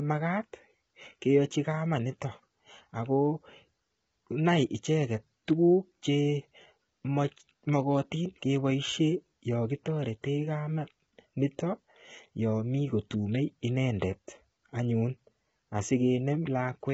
magat keyochi kamat nito ako nai icheket tukuk chemokotin keboishe yo kitorete kamet nito yo mi kotumei inendet anyun asikenem lakwet